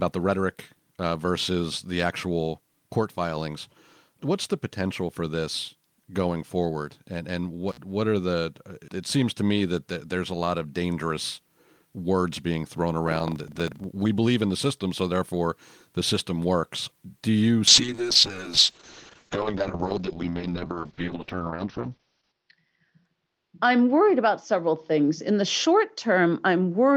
about the rhetoric uh, versus the actual court filings. What's the potential for this going forward, and and what what are the? It seems to me that there's a lot of dangerous words being thrown around that we believe in the system, so therefore the system works. Do you see this as going down a road that we may never be able to turn around from? I'm worried about several things. In the short term, I'm